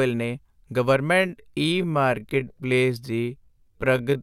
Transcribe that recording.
ਗੋਇਲ ਨੇ government e marketplace ਦੀ ਪ੍ਰਗਤੀ